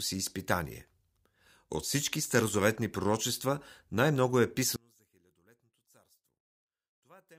си изпитание. От всички старозаветни пророчества най-много е писано за хилядолетното царство. Това е